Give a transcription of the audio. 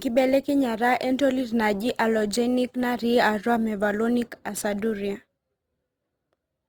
Enkibelekenyata entolit naaji Allogeneic naati atua mevalonic aciduria.